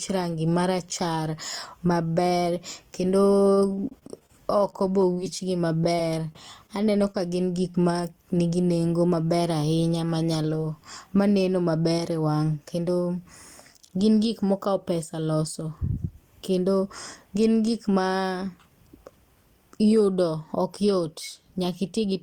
rangi marachar maber. Kendo oko be owichgi maber. Aneno ka gin gik ma nigi nengo maber ahinya, manyalo, maneno maber e wang', kendo gin gik ma okawo pesa loso. Kendo gin gik ma yudo ok yot nyaka iti gi